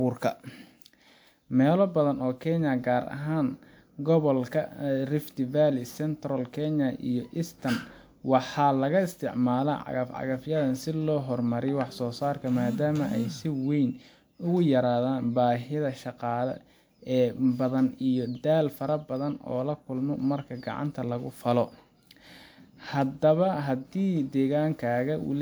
abuurka. Meelo badan oo Kenya ah, gaar ahaan gobolka Rift Valley, Central Kenya iyo Eastern, waxaa laga isticmaalaa cagaf-cagafyadan si loo horumariyo wax-soo-saarka, maadaama ay si wayn uga yaraanayaan baahida shaqaale badan iyo daal fara badan oo la kulmo marka gacanta lagu falo. Haddaba, haddii deegaankaaga uu